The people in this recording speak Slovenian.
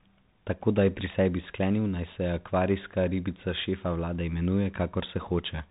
Tako da je pri sebi sklenil, naj se akvarijska ribica šefa vlade imenuje, kakor se hoče.